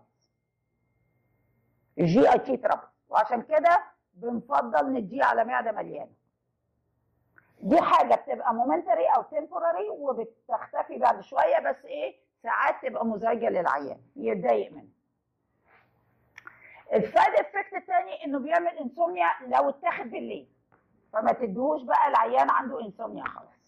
الجي أي تي ترابلز وعشان كده بنفضل نديه على معدة مليانة دي حاجة بتبقى مومنتري أو تمبوراري وبتختفي بعد شوية بس إيه ساعات تبقى مزعجة للعيان يتضايق منها السايد افكت الثاني انه بيعمل انسوميا لو اتاخد بالليل فما تدهوش بقى العيان عنده انسوميا خلاص